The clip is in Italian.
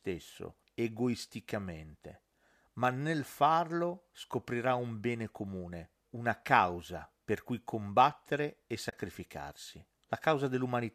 stesso, egoisticamente, ma nel farlo scoprirà un bene comune, una causa per cui combattere e sacrificarsi, la causa dell'umanità